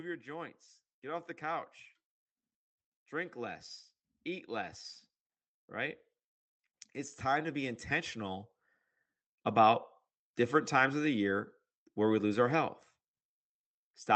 your joints. Get off the couch. Drink less, eat less, right? It's time to be intentional about different times of the year where we lose our health. Stop